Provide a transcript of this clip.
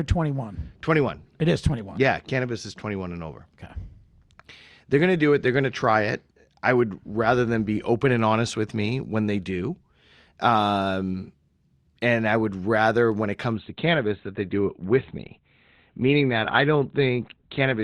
or 21? 21. It is 21. Yeah, cannabis is 21 and over. Okay. They're going to do it. They're going to try it. I would rather them be open and honest with me when they do. Um, and I would rather, when it comes to cannabis, that they do it with me, meaning that I don't think cannabis